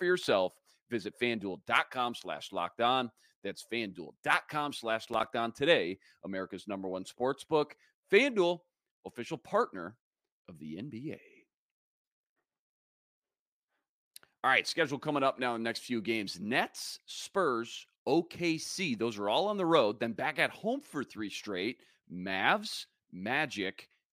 for yourself. Visit fanduel.com slash locked on. That's fanduel.com slash locked on today. America's number one sports book. FanDuel, official partner of the NBA. All right, schedule coming up now in the next few games Nets, Spurs, OKC. Those are all on the road. Then back at home for three straight Mavs, Magic,